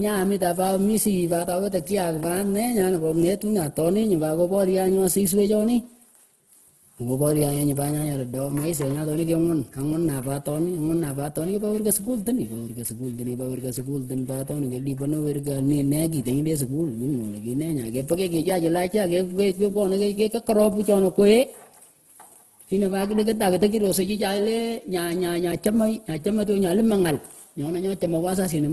lenyaah mitah omishih pat wetah kiyak pat neenyanah kongetunah atonih nyun pat koporyoh nyuh asisweh chonih mekaporyo nyeh nyuh pat wechara doh maishenyan tonih kingun angunah pat atonih angunah pat atonih kipan werkah skulltin kipah ngitngon leh kinenyah kepakechechah chileh achah kekekepkwonah keh keh kekaroh pchonah kwee chinah pat kdak ndakahkirosah chihchaleh nyah nyah nyah nyah choman nyah tyonchah limah ngal nyonah nyoh chama wasasib